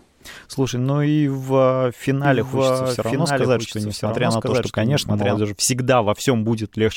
Слушай, ну и в финале хочется все равно сказать, что несмотря на то, что, конечно, молодежь всегда во всем будет легче